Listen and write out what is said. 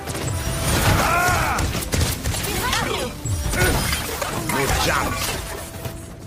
Ah! You. Good job.